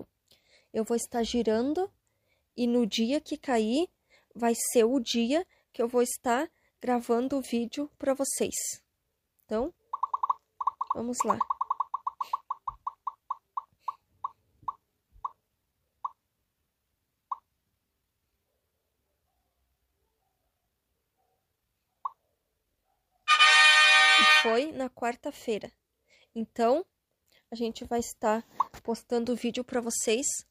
Eu vou estar girando e no dia que cair, vai ser o dia que eu vou estar gravando o vídeo para vocês. Então, vamos lá. E foi na quarta-feira. Então, a gente vai estar postando o vídeo para vocês